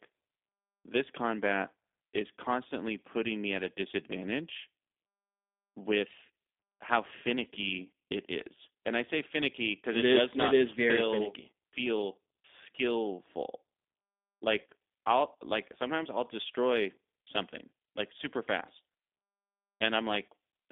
this combat is constantly putting me at a disadvantage with how finicky it is. And I say finicky because it, it is, does not it is very feel, finicky. feel skillful. Like I'll like sometimes I'll destroy something like super fast. And I'm like,